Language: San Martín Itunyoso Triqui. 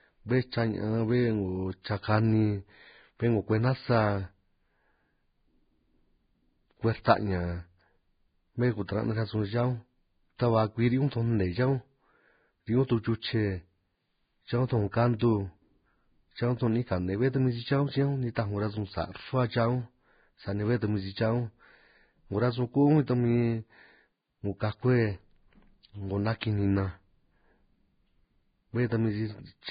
bé chra ña'an bé 'ngo chra kanin bé 'ngo kwej nasa, kwej rtañan bé 'ngo taran' nej rasun cha unj, ta ba kwi ri' ñunj toj nne cha ñunj ri' ñunj toj chuche cha unj, toj 'ngo kantu cha unj toj 'nín kane bé ta min si cha ñunj chiñan ñunj, nitaj 'ngo rasun sa' rruhua cha unj sani bé ta min si cha unj, 'ngo rasun koo tan min 'ngo kague 'ngo nakin ninanj bé ta min si